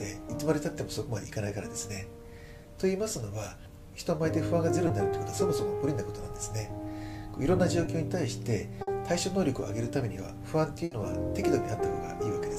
ていつまでたってもそこまでいかないからですねと言いますのは人前で不安がゼロになるということはそもそも起こりなことなんですねいろんな状況に対して対処能力を上げるためには不安っていうのは適度にあった方がいいわけで